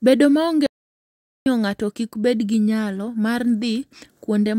Bedo maonge miyo ng'ato kik bed gi nyalo mar dhi kuonde